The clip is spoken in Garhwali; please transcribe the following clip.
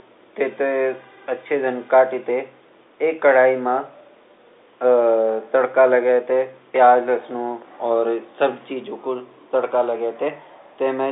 ध्वे ते वेगु पाणी निखार दया अर पाणी निखारिते वेगु हम बड़ोदा छोंका, छोंका बनेते वेमा